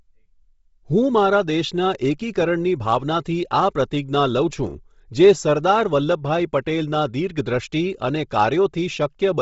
હું મારા દેશના એકીકરણની ભાવનાથી આ પ્રતિજ્ઞા લઉં છું જે સરદાર વલ્લભભાઈ પટેલનાં દીર્ઘદ્રષ્ટિ અને કાર્યોથી શક્ય